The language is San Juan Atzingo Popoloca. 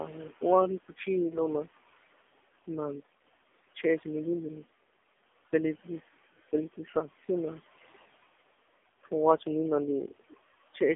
la o̱ tsꞌoan ri kochíno na, na chjehe choni ri nti feli felicitación na ṭjoa choni na nti chjehe